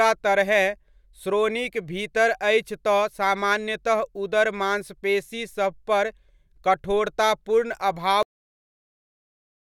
तरहेँ श्रोणिक भीतर अछि तँ सामान्यतः उदर मान्सपेशीसभपर कठोरता पूर्ण अभाव